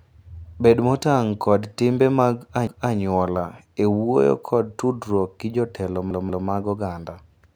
Bed motang' kod timbe mag anyuola e wuoyo kod tudruok gi jotelo mag oganda.